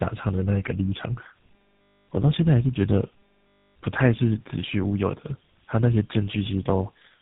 唱的那一个立场，我到现在还是觉得不太是子虚乌有的，他那些证据其实都